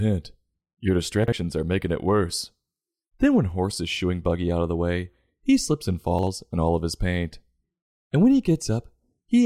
hint. Your distractions are making it worse. Then, when Horse is shooing Buggy out of the way, he slips and falls in all of his paint. And when he gets up, he